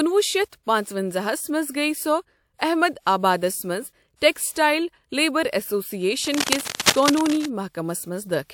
کُنوُہ شیٚتھ پانٛژٕ ونزاہَس منٛز گٔیۍ سۄ احمد آبادس منٛز ٹیکسٹائل لیبر ایسوسیشن کِس قانونی محکَمس منٛز دٲخل۔